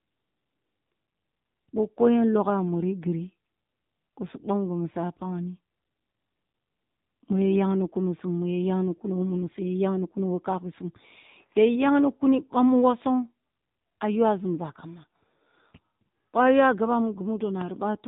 boh ko yen logoh a muri giri ku sub om gumi su paghni mu yaghni kunisum mu yaghni kuni mu mumsum, yaghni kuni kafgisum, yi yaghni kuni bamu wosong a yuwa zumza kam, ba boh a yuwa gaba gumu do nari boh a